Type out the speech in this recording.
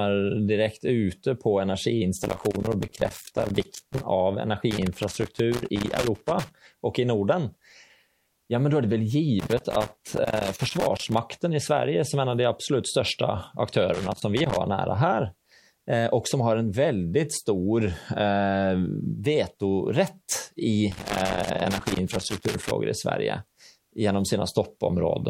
är direkt ute på energiinstallationer och bekräftar vikten av energiinfrastruktur i Europa och i Norden. Ja, men då är det väl givet att eh, Försvarsmakten i Sverige, som är en av de absolut största aktörerna som vi har nära här, eh, och som har en väldigt stor eh, vetorätt i eh, energiinfrastrukturfrågor i Sverige genom sina stoppområden